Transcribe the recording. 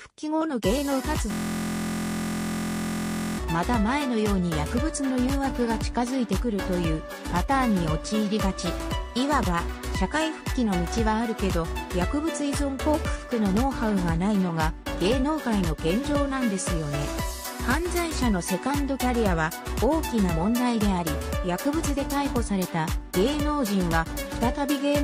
復帰後の芸能活また前のように薬物の誘惑が近づいてくるというパターンに陥りがち。いわば、社会復帰の道はあるけど、薬物依存克服のノウハウがないのが芸能界の現状なんですよね。犯罪者のセカンドキャリアは大きな問題であり、薬物で逮捕された芸能人が再び芸